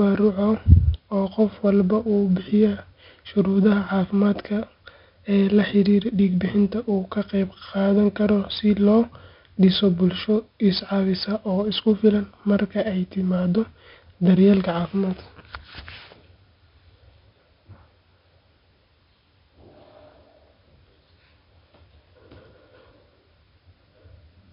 tabarucayo oo qof walba oo buuxiya shuruudaha caafimaad ee la xiriira dhiig-bixinta uu ka qayb qaadan karo si loo dhiso bulsho is caawisa oo isku filan marka ay timaaddo daryeelka caafimaadka.